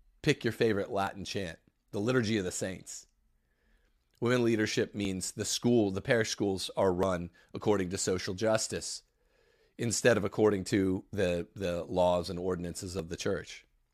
pick your favorite Latin chant, the Liturgy of the Saints. Women leadership means the school, the parish schools are run according to social justice instead of according to the, the laws and ordinances of the church.